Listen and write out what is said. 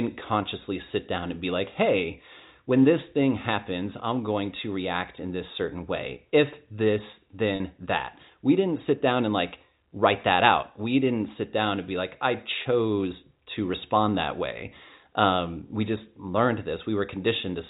didn't consciously sit down and be like, hey, when this thing happens, I'm going to react in this certain way. If this, then that. We didn't sit down and like write that out. We didn't sit down and be like, I chose to respond that way. Um, we just learned this. We were conditioned a